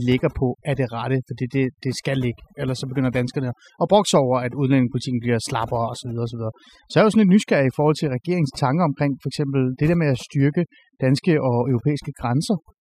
ligger på, er det rette, for det, det, det skal ligge. Ellers så begynder danskerne at brokse over, at udlændingepolitikken bliver slappere osv. osv. Så er jeg jo sådan lidt nysgerrig i forhold til regeringens tanker omkring for eksempel det der med at styrke danske og europæiske grænser.